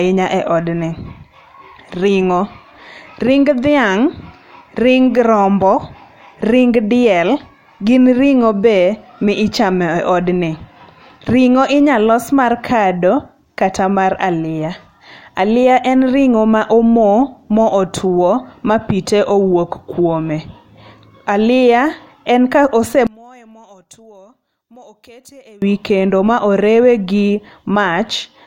ahinya e odni. Ringo. Ring dhiang', ring rombo, ring diel gin ringó be michamo e odni. Ringó inyalo los mar kado kata mar aliya. Aliya en ringó ma omo, mo otwo, ma pi te owuok kuome. Aliya, en ka osemoye ma otwoo, ma okete e wi kendo ma orewe gi mach,